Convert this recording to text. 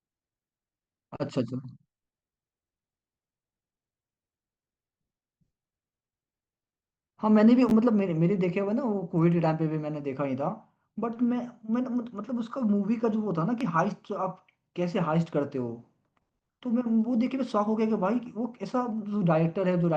अच्छा अच्छा हाँ मैंने भी मतलब मेरे मेरे देखे हुए ना वो कोविड के टाइम पे भी मैंने देखा ही था बट मैं मैंने मत- मतलब उसका मूवी का जो वो था ना कि हाइस्ट आप कैसे हाइस्ट करते हो तो मैं वो देख के मैं शॉक हो गया कि भाई कि वो ऐसा जो राइटर है जो